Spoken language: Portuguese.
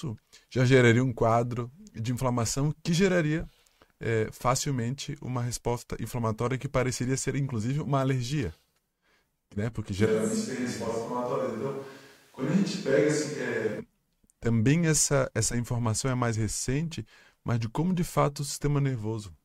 já geraria um quadro de inflamação que geraria é, facilmente uma resposta inflamatória que pareceria ser inclusive uma alergia né? Porque geralmente tem respostas uhum. inflamatórias. Então, quando a gente pega assim, é, também essa, essa informação é mais recente, mas de como de fato o sistema nervoso